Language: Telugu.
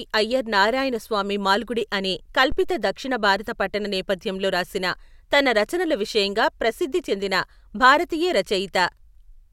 అయ్యర్ నారాయణస్వామి మాల్గుడి అనే కల్పిత దక్షిణ భారత పట్టణ నేపథ్యంలో రాసిన తన రచనల విషయంగా ప్రసిద్ధి చెందిన భారతీయ రచయిత.